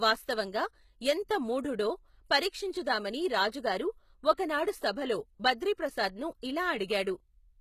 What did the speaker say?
వాస్తవంగా, ఎంత మూఢుడో, పరీక్షించుదామని, రాజుగారు, ఒకనాడు సభలో, బద్రిప్రసాద్ ను యిలా అడిగాడు.